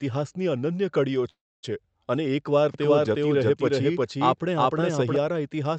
ઇતિહાસની અનન્ય કડીઓ છે અને એકવાર તેઓ જતી રહે પછી, આપણે આપણા સહિયારા ઇતિહાસનો